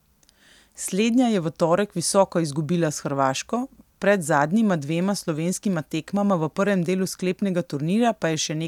Slednja je v torek visoko izgubila s Hrvaško, pred zadnjima dvema slovenskima tekmama v prvem delu sklepnega turnirja pa je še